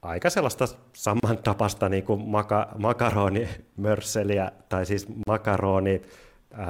aika sellaista samantapaista niin kuin maka, makaronimörsseliä, tai siis makaroni...